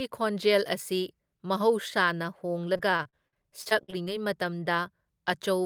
ꯈꯣꯟꯖꯦꯜ ꯑꯁꯤ ꯃꯍꯧꯁꯥꯅ ꯍꯣꯡꯂꯒ ꯁꯛꯂꯤꯉꯩ ꯃꯇꯝꯗ ꯑꯆꯧꯕ